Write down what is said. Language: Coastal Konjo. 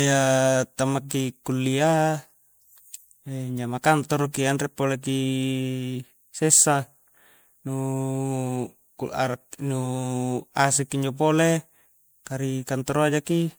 iya tamma ki kullia anjama kantoro ki anre pole ki sessa nu nu ac ki injo pole ka ri kantoro jaki.